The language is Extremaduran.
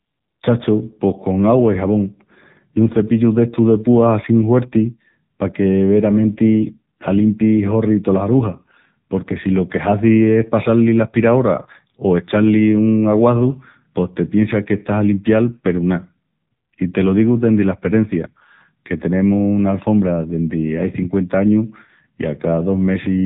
Chacho, pos con augua i xabón, i un cepillu d'estus de púas assín huertis paque veramenti alimpi i jorri tola aruja porque si lo que hazis es passá-li l'aspiraora o echá-li un aguazu pos te piensas qu'estás a limpial peru ná. I te lo digu dendi la esperencia, que tenemus una alfombra dendi ai cinqüenta añus i a ca dos mesis